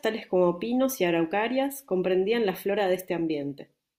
tales como pinos y araucarias comprendían la flora de este ambiente.